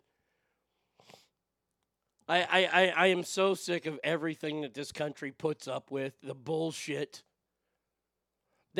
I, I, I, I am so sick of everything that this country puts up with, the bullshit.